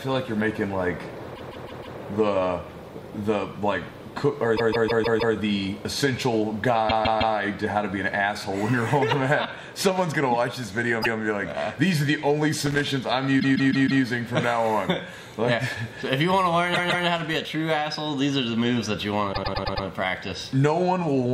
feel like you're making like the, the like or the essential guide to how to be an asshole when you're home at. Someone's gonna watch this video and be like, "These are the only submissions I'm using from now on." Like, yeah. so if you want to learn how to be a true asshole, these are the moves that you want to practice. No one will,